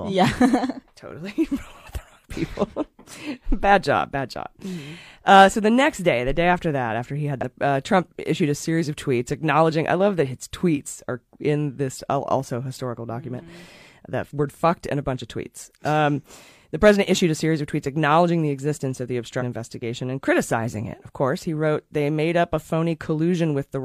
Yeah. totally people. bad job, bad job. Mm-hmm. Uh, so the next day, the day after that, after he had the, uh, Trump issued a series of tweets acknowledging. I love that his tweets are in this also historical document. Mm-hmm. That word fucked and a bunch of tweets. Um, the president issued a series of tweets acknowledging the existence of the obstruction investigation and criticizing it. Of course, he wrote, They made up a phony collusion with the